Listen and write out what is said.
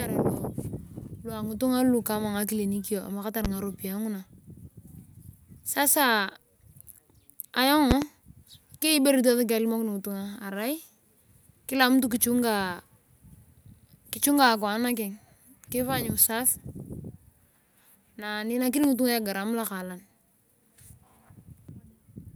lu ansitunga ama ngadinikio emamakatar ngaropiyae nguna sasa keiyei ibere asaki ayong alimokin ngitunga kila mtu kichunga akuraan nakeng kifanya usaafi ni inaak ngitunga egaram lokaalan